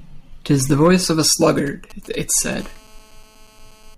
“‘Tis the voice of the sluggard,”’ it said.